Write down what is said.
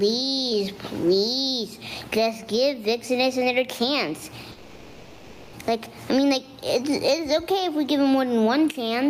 Please, please, just give Vixenus another chance. Like, I mean, like, it's, it's okay if we give him more than one chance.